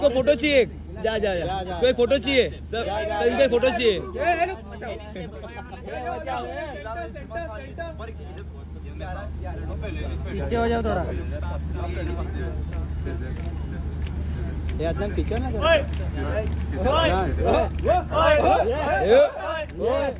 photo चाहिए जा जा जा उसको एक फोटो चाहिए सब सर इनका फोटो चाहिए पीछे हो जाओ थोड़ा